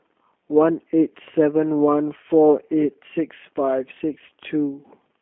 one eight seven one four eight six five six two